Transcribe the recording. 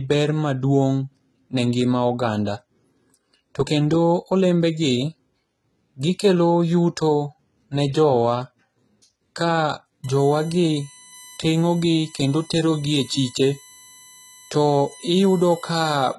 ber maduong' ne ngima oganda. To kendo olembegi ikelo yuto ne jowa ka jowagi ting'o gi kendo tero gi e chiche. Iyudo ka